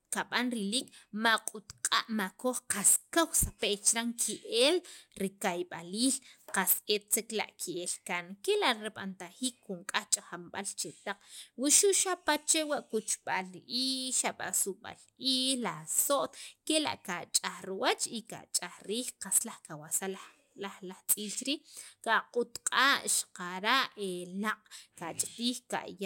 kab'an riliik maq'utq'a' makoj qas kaj sape'y chiran ke'el rikayb'aliil ke'el kaan kela' rib'antajiik kela' rib'antjiik jun k'aj ch'ajanb'al chetaq wuxu' xapa' chewa' kuchb'al iij, sub'al iij, la so't kela' kach'aj riwach y kach'aj riij qas kawalsaj laj laj tz'iil chi riij qaq'utq'a' xaqara' laaq' kach'itij